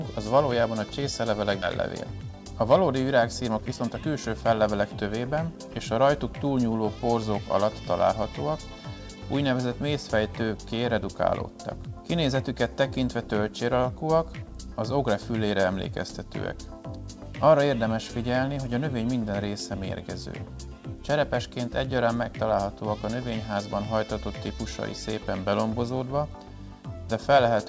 az valójában a csészelevelekből fellevél. A valódi virágszirmok viszont a külső fellevelek tövében és a rajtuk túlnyúló porzók alatt találhatóak, úgynevezett mézfejtők redukálódtak. Kinézetüket tekintve töltsér alakúak, az ogre fülére emlékeztetőek. Arra érdemes figyelni, hogy a növény minden része mérgező. Cserepesként egyaránt megtalálhatóak a növényházban hajtatott típusai szépen belombozódva, de fel lehetünk